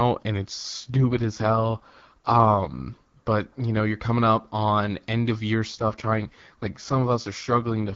out and it's stupid as hell um, but you know you're coming up on end of year stuff trying like some of us are struggling to